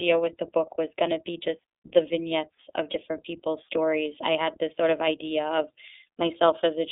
idea with the book was going to be just the vignettes of different people's stories. I had this sort of idea of myself as a